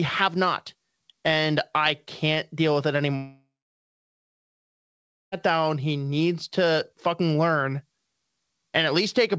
have not. And I can't deal with it anymore. down. He needs to fucking learn and at least take a